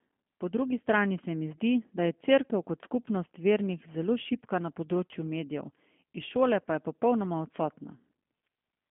Po drugi strani se mi zdi, da je Cerkev kot skupnost vernih zelo šibka na področju medijev, iz šole pa je popolnoma odsotna.